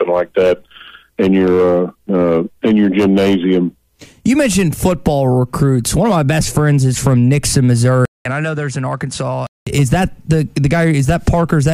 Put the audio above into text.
like that in your uh, uh, in your gymnasium you mentioned football recruits. One of my best friends is from Nixa, Missouri, and I know there's in Arkansas. Is, that the the guy? Is that Parker? Is that